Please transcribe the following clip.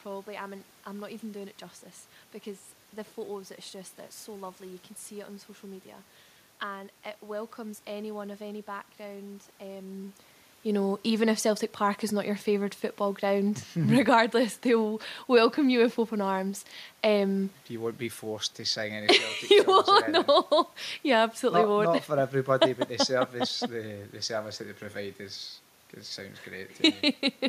probably I'm in, I'm not even doing it justice because the photos it's just that's so lovely. You can see it on social media, and it welcomes anyone of any background. Um, you know, even if Celtic Park is not your favourite football ground, regardless, they'll welcome you with open arms. Um, you won't be forced to sing any Celtic you Won't, no, you absolutely not, won't. Not for everybody, but the service, the, the service that they provide is it sounds great